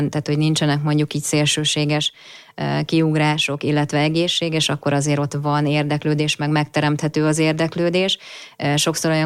tehát hogy nincsenek mondjuk így szélsőséges kiugrások, illetve és akkor azért ott van érdeklődés, meg megteremthető az érdeklődés. Sokszor olyan